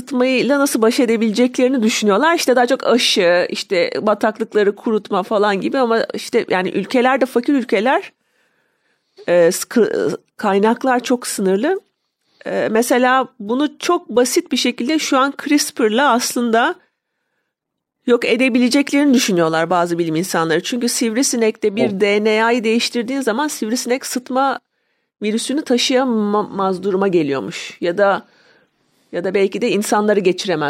sıtmayla nasıl baş edebileceklerini düşünüyorlar. İşte daha çok aşı, işte bataklıkları kurutma falan gibi ama işte yani ülkeler de fakir ülkeler e, kaynaklar çok sınırlı. E, mesela bunu çok basit bir şekilde şu an CRISPR'la aslında yok edebileceklerini düşünüyorlar bazı bilim insanları. Çünkü sivrisinekte bir evet. DNA'yı değiştirdiğin zaman sivrisinek sıtma virüsünü taşıyamaz duruma geliyormuş. Ya da ya da belki de insanları geçiremez